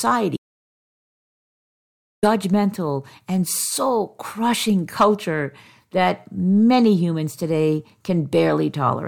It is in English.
society, judgmental, and soul crushing culture that many humans today can barely tolerate.